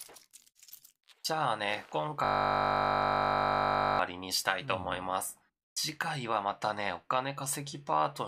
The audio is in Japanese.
じゃあね、今回わりにしたいと思います。うん、次回はまたね、お金稼ぎパート